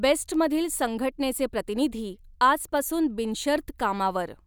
बेस्टमधील संघटनेचे प्रतिनिधी आजपासून बिनशर्त कामावर.